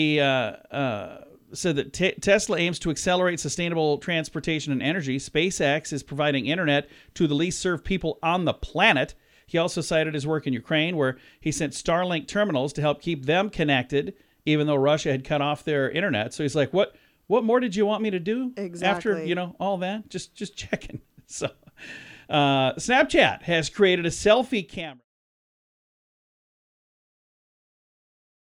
He uh, uh, said that Tesla aims to accelerate sustainable transportation and energy. SpaceX is providing internet to the least served people on the planet. He also cited his work in Ukraine, where he sent Starlink terminals to help keep them connected, even though Russia had cut off their internet. So he's like, "What? What more did you want me to do? Exactly. After you know all that, just just checking." So, uh, Snapchat has created a selfie camera. I don't know if you need this, but